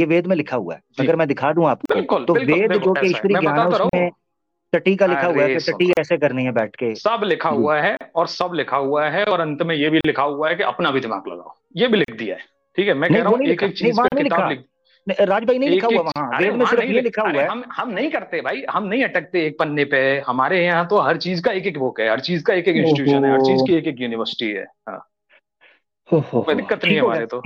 वेद में लिखा हुआ है अगर मैं दिखा दूं आपको बिल्कुल, तो बिल्कुल, वेद बिल्कुल, जो कि ईश्वरी ज्ञान उसमें टटी का लिखा हुआ है टटी ऐसे करनी है बैठ के सब लिखा हम्म। हुआ है और सब लिखा हुआ है और अंत में ये भी लिखा हुआ है कि अपना भी दिमाग लगाओ ये भी लिख दिया है ठीक है मैं कह रहा हूँ एक एक चीज पे किताब लिख राज भाई नहीं लिखा हुआ वहाँ में सिर्फ ये लिखा हुआ है हम हम नहीं करते भाई हम नहीं अटकते एक पन्ने पे हमारे यहाँ तो हर चीज का एक एक बुक है हर चीज का एक एक इंस्टीट्यूशन है हर चीज की एक एक यूनिवर्सिटी है हाँ। तो।